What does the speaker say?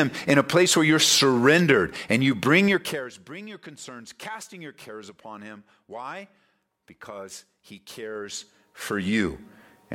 Him in a place where you're surrendered and you bring your cares, bring your concerns, casting your cares upon Him. Why? Because He cares for you.